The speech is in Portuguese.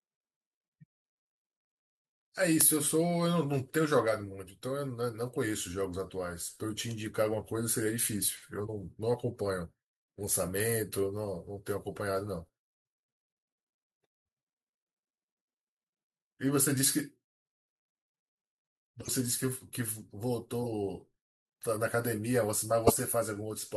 É isso, eu sou, eu não não tenho jogado muito, então eu não não conheço os jogos atuais. Para eu te indicar alguma coisa seria difícil. Eu não, não acompanho lançamento, eu não, não tenho acompanhado, não. E você disse que você disse que, que voltou tá na academia, você- mas você faz algum outro